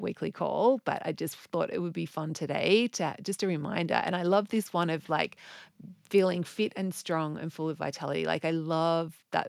weekly call. But I just thought it would be fun today to just a reminder. And I love this one of like feeling fit and strong and full of vitality. Like I love that